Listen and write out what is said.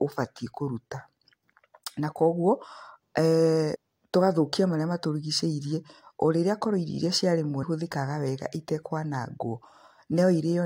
ũbatiĩ kũruta. Na koguo, tũgathũkia marĩa matũrigicĩirie, o rĩrĩa korwo irio iria ciarĩmwo ihũthĩkaga wega itekwanangwo, no irĩo